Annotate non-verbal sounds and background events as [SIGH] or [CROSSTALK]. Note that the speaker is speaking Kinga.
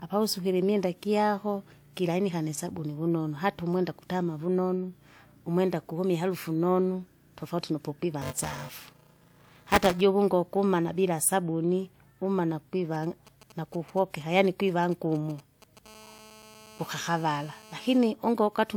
apausukile imyenda gyako, [NOISE] gilainika nisabuni vunonu, hata umwenda kutama vunonu, umwenda kuhumie iharufu nonu, [NOISE] tofauti nupukiva nzafu. [NOISE] hata juvunge ukumana bila sabuni, [NOISE] kumana kwiva, [NOISE] nakuhokeha yaani kwiva ngumu. [NOISE] Ukahavara, lakini ungo ukatumile